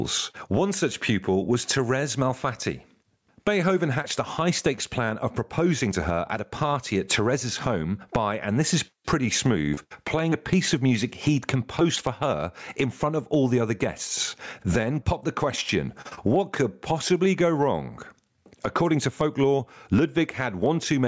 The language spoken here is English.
One such pupil was Therese Malfatti. Beethoven hatched a high stakes plan of proposing to her at a party at Therese's home by, and this is pretty smooth, playing a piece of music he'd composed for her in front of all the other guests. Then pop the question what could possibly go wrong? According to folklore, Ludwig had one too